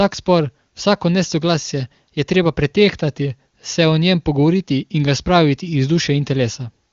spor, vsako nesoglasje je treba pretehtati, se o njem pogovoriti in ga spraviti iz duše in telesa.